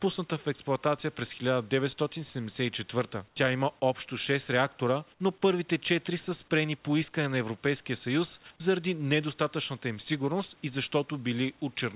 пусната в експлоатация през 1974. Тя има общо 6 реактора, но първите 4 са спрени по искане на Европейския съюз заради недостатъчната им сигурност и защото били от